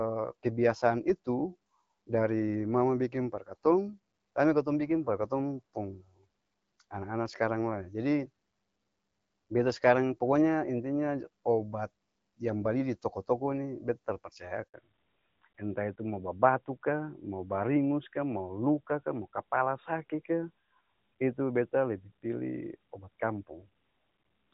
kebiasaan itu, dari mama biking par katong, aa ini katong biking par katong pung ana-ana s'karang lai jadi, beta skarang poko nya inti nya obat yang bali di toko-toko ni beta tar parcaya akang, entah itu mo babatu kaa, mo baringos kaa, mau luka kaa, mau kapala saki kaa, itu beta lebi pilih obat kampung,